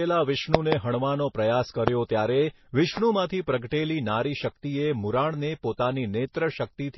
વિષ્ણુને હણવાનો પ્રયાસ કર્યો ત્યારે વિષ્ણુમાંથી પ્રગટેલી નારી શક્તિએ મુરાણને પોતાની નેત્રશક્તિથી